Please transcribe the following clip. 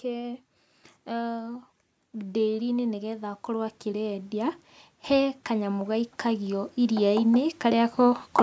rĩake ndĩri-inĩ nĩ getha akorwo akĩrĩendia , he kanyamũ gaikagio iria-inĩ , karĩa gakoragwo